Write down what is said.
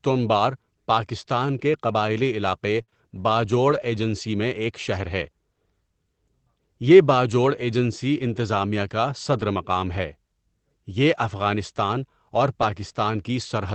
ښار پاکستان کے قبائلی علاقہ باجوڑ ایجنسی میں ایک شہر ہے یہ باجوڑ ایجنسی انتظامیہ کا صدر مقام ہے یہ افغانستان اور پاکستان کی سرحد